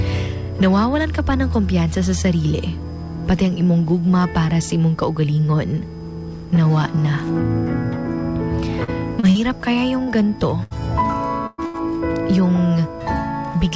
Nawawalan ka pa ng kumpiyansa sa sarili pati ang imong gugma para sa imong kaugalingon. Nawa na. Mahirap kaya yung ganto. Yung